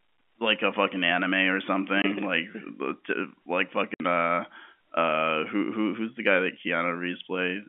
like a fucking anime or something, like uh, like fucking uh uh who who who's the guy that Keanu Reeves played?